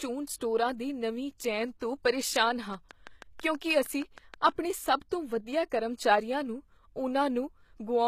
ਪ੍ਰਚੂਨ ਸਟੋਰਾਂ ਦੀ ਨਵੀਂ ਚੇਨ ਤੋਂ ਪਰੇਸ਼ਾਨ ਹਾਂ, ਕਿਉਂਕਿ ਅਸੀਂ ਆਪਣੇ ਸਭ ਤੋਂ ਵਧੀਆ ਕਰਮਚਾਰੀਆਂ ਨੂੰ ਉਹਨਾਂ ਨੂੰ ਗੁਆਉਣ